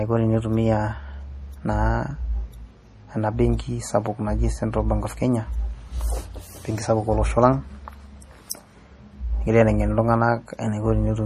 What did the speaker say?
enaiko tenitumia naa ena benki sapuk naji central bank of kenya embenki sapuk olosho lang egirae aiteng'en iltung'anak enaiko tenitumia